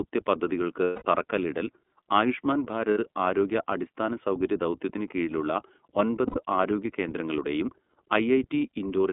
ദൗത്യ പദ്ധതികൾക്ക് തറക്കല്ലിടൽ, ആയുഷ്മാൻ ഭാരത് ആരോഗ്യ അടിസ്ഥാനസൗകര്യ ദൗത്യത്തിനു കീഴിലുള്ള ഒമ്പത് ആരോഗ്യ കേന്ദ്രങ്ങളുടെയും ഐഐടി ഇൻഡോറിന്റെ